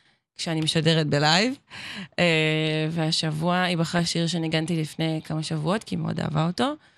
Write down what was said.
כשאני משדרת בלייב. אה, והשבוע היא בחרה שיר שניגנתי לפני כמה שבועות, כי היא מאוד אהבה אותו.